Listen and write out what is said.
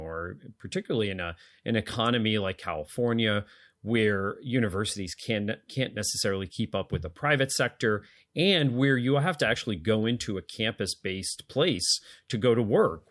anymore, particularly in a an economy like California, where universities can can't necessarily keep up with the private sector and where you have to actually go into a campus-based place to go to work